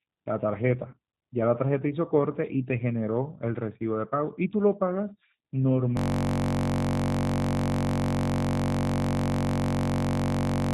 la tarjeta. Ya la tarjeta hizo corte y te generó el recibo de pago y tú lo pagas normalmente dinero